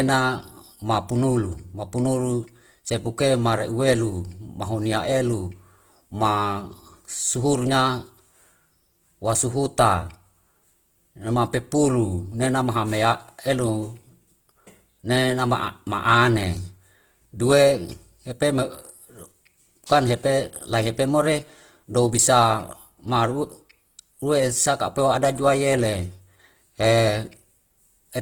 nena mapunulu, mapunulu sepuke mar uwelu, mahunia elu masuhurnya wasuhuta nema pepulu nenama hamea elu nena ma ane. Due epe kan hepe lai hepe more dou bisa ma uwesaka peu ada jua yele he